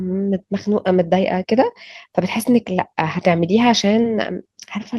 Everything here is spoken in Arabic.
مت- مخنوقة متضايقة كده فبتحسي إنك لأ هتعمليها عشان آم، عارفة